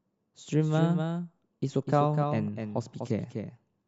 Sterimar Isocal and Hospicare